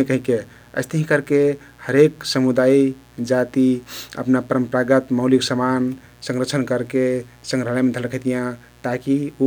कहिके । अइस्तहिं करके हरेक समुदाय, जाती अपना परम्परागत मौलिक सामान संरक्षित करके संग्राहलयमे धरले रखैतियाँ ता कि यी उ